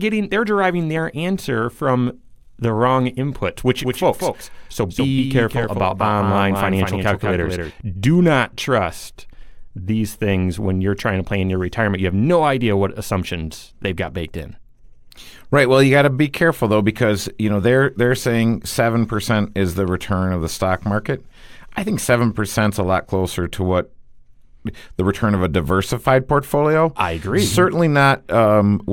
getting they're deriving their answer from the wrong input, which folks, so be careful about online financial calculators. Do not trust these things when you're trying to plan your retirement. You have no idea what assumptions they've got baked in. Right. Well, you got to be careful though, because you know they're they're saying seven percent is the return of the stock market. I think seven percent is a lot closer to what the return of a diversified portfolio. I agree. Certainly not um,